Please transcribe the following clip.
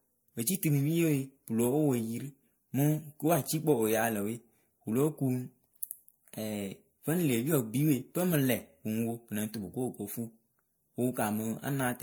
ecitɨnɨpiyewe pɨ lóo woyirɨ mɨŋ gopaciikpǝ wɨ yalǝ we. Wɨ lóo kuŋ vǝnɨŋ lë epiipǝ pɨ kpii we pɨŋ mɨ lɛ pɨŋ wo pɨlɨŋ tɨ pɨ ko pɨ ko fuu wʊ kaamǝ anatɛŋ